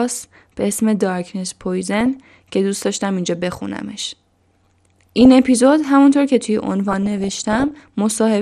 به اسم دارکنس پویزن که دوست داشتم اینجا بخونمش. این اپیزود همونطور که توی عنوان نوشتم مصاحبه